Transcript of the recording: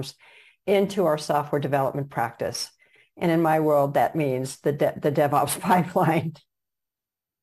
into our software development practice. And in my world, that means the, de the DevOps pipeline.